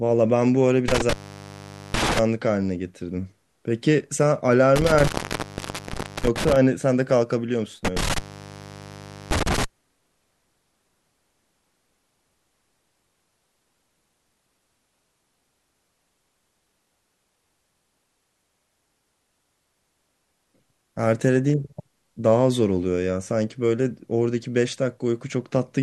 Valla ben bu ara alışkanlık haline getirdim. Peki sen alarmı hani sen de kalkabiliyor musun Ertelediğin daha zor oluyor ya. Sanki böyle oradaki 5 dakika uyku çok tatlı